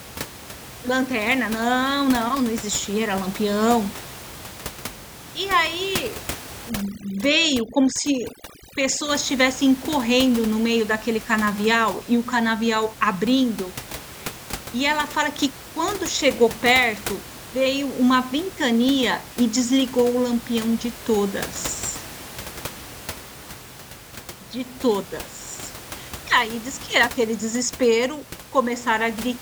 lanterna, não, não, não existia, era lampião. E aí veio como se pessoas estivessem correndo no meio daquele canavial e o canavial abrindo. E ela fala que quando chegou perto, veio uma ventania e desligou o lampião de todas. De todas. E aí diz que aquele desespero começaram a gritar